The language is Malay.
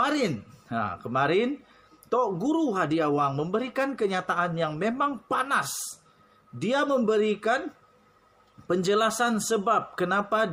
kemarin, ha, kemarin Tok Guru Hadi Awang memberikan kenyataan yang memang panas. Dia memberikan penjelasan sebab kenapa